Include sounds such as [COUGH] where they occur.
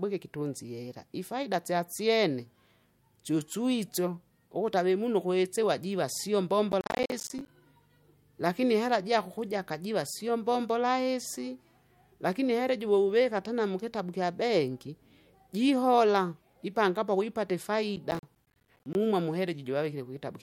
iki kitunzi hela, ifaida tsa tsyene, tsutwitso uhuta vemunu hwetsiwa jiva siyo mbombo laisi, [NOISE] lakini hela jako kujaka jiva siyo mbombo laisi. Lakini helejiwiwuweka tena mukitabu kya benki, jihola, [NOISE] ipangapo wipati faida mumo muhela jije wavikile mukitabu